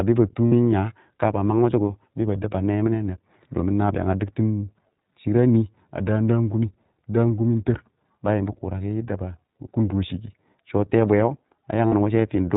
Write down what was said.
bɛɛ ba tʊmʊnɪn yaar kaba mang wʊshɔkɔ bɛ ba dɛb ba nɛ yi mɪnɛ nɛb ɪng na nabiyang mɪn a diktin shir a nɪ a daam daam kʊmɪ, daan kʊmi ɪng tɛɛr ba yɪmbɔ yadda ba kʊn dɔshɪ kɪ. Shɔ wɪ tɛɛbwɛ wɔ a yang wʊshɛ fɪn